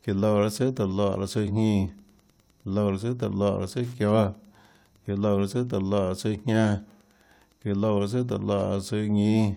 iã loúã raâ tsùà tóhå loè raâ tsùâ jñínã, iã loúã raâ tsùà tóhå loè raâ tsùâ çióâ, iã loúã raâ tsùà tóhå loè raâ tsùâ jñánâ, iã loúã raâ tsùà tóhå loè raâ tsùâ ñínâ, iã loúã raâ tsùà tóhå loè raâ tsùâ jñánâ, iã